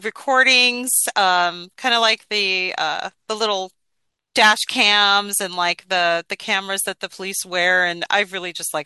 recordings, um, kind of like the uh the little dash cams and like the the cameras that the police wear, and I really just like